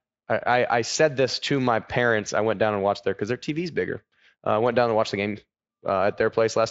I, I said this to my parents. I went down and watched there because their TV's bigger. Uh, I went down and watched the game uh, at their place last